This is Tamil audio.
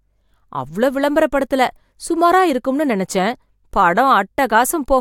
அவ்ளோ விளம்பரப் படுத்தல, சுமாரா இருக்கும்னு நினச்சேன், படம் அட்டகாசம் போ.